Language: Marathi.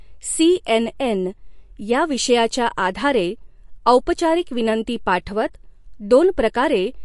सी एन एन या विषयाच्या आधारे औपचारीक विनंती पाठवत दोन प्रकारे